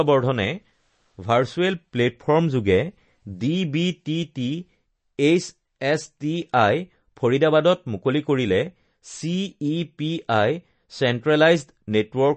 হৰ্ষৱৰ্ধনে virtual platform যোগে DBT THSTI ফৰিদাবাদত মুকলি কৰিলে চিইপিআই চেণ্ট্ৰেলাইজড নেটৱৰ্ক